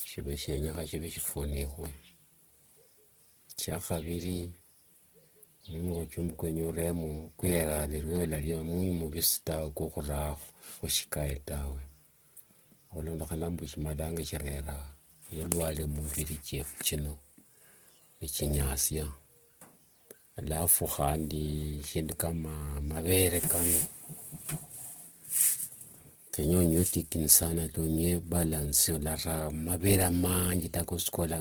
shiva shienyekha nishifunikhwe. Shiakhaviri, munyu ichumbi kwenya oremo kuyera walalia munyu mvisi taa kukhura mshikae tawe. Khulondekhana shimalanga shirera mulwale mumuviri thiefu chino, nichinyasia. Alafu handi shindu ngamavere kano kenye onywe tikini sana tawe, onywe balanced solara amavere manji kolanga